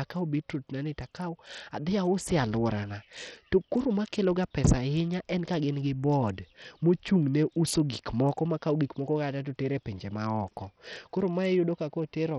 akaw beetroot na ni takaw. adhi ause e alworana, to koro makelo ga pesa ahinya en ka gin gi board mochung'ne uso gikmoko. Ma kawo gikmoko ka to tero e pinje maoko. Koro mae iyudo ka koter